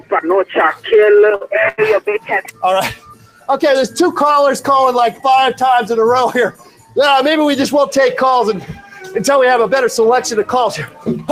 about no chocolate area, bitch. All right. Okay, there's two callers calling like five times in a row here. Yeah, maybe we just won't take calls and, until we have a better selection of calls here.